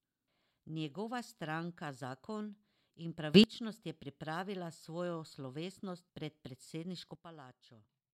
Njegova stranka Zakon in pravičnost je pripravila svojo slovesnost pred predsedniško palačo.